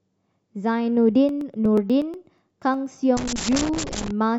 Zainudin Nordin Kang Siong Joo and